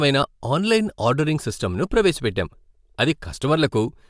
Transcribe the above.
online ordering సిస్టంను ప్రవేశపెట్టాం, అది కస్టమర్లకు